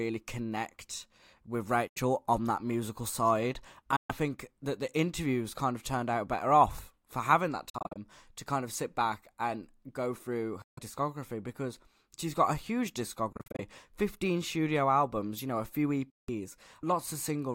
really connect with Rachael on that musical side. And think that the interviews kind of turned out better off for having that time to kind of sit back and go through her discography because she's got a huge discography 15 studio albums, you know, a few EPs, lots of single